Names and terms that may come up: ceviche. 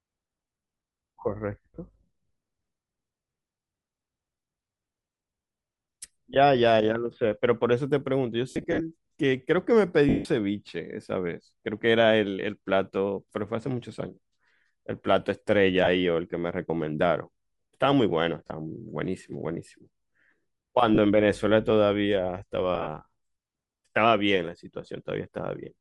correcto. Ya, ya, ya lo sé, pero por eso te pregunto, yo sé que, el, que creo que me pedí ceviche esa vez, creo que era el, el plato, pero fue hace muchos años, el plato estrella ahí o el que me recomendaron. Estaba muy bueno, estaba muy- buenísimo, buenísimo. Cuando en Venezuela todavía estaba, estaba bien la situación, todavía estaba bien.